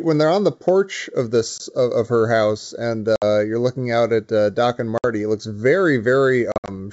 when they're on the porch of this of, of her house and uh, you're looking out at uh, Doc and Marty, it looks very very um,